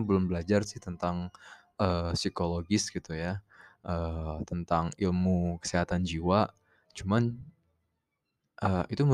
belum belajar sih tentang uh, psikologis gitu ya, uh, tentang ilmu kesehatan jiwa. Cuman uh, itu